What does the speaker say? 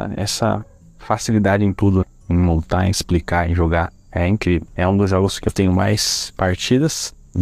essa facilidade em tudo, Em montar, em explicar, em jogar. É incrível. É um dos jogos que eu tenho mais partidas.